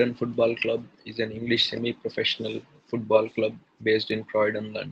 Football Club is an English semi-professional football club based in Croydon, London.